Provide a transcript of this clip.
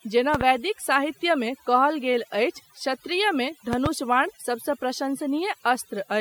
जेना वैदिक साहित्यमे कहल गेल अछि, क्षत्रियमे धनुष बाण सबसँ प्रशंसनीय अस्त्र